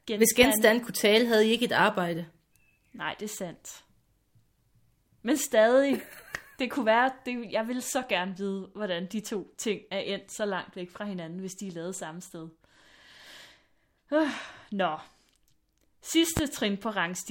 genstande... Hvis genstande kunne tale, havde I ikke et arbejde. Nej, det er sandt. Men stadig det kunne være, det, jeg vil så gerne vide, hvordan de to ting er endt så langt væk fra hinanden, hvis de er lavet samme sted. Øh, nå. Sidste trin på rangstigen,